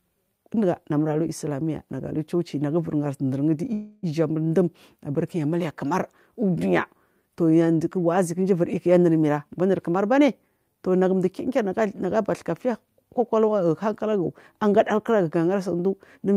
induga namul alu islamiya namul alu chuchi ma ndugu du igu amil chim aburkunyi amuliya kumar udaniya to ya mduku wa’azi kuya unumira bakumur amuhya kumarbani to nagu mdu kinkir nagu abakuka muliy hankala gu angadari kuragu ga gari sundundu